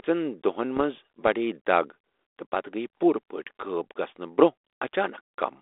کینژن دۄہن منٛز بڑیے دگ تہٕ پتہٕ گٔیۍ پوٗرٕ پٲٹھۍ غٲب گژھنہٕ برٛونٛہہ اچانک کم۔